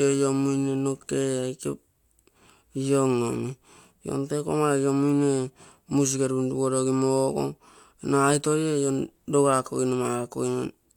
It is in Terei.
ioiomuine noke ee aike iong omi. iong teko ama ioiomuine musige runru goro gimogo nagai toi ee iong rogakogino maga kogino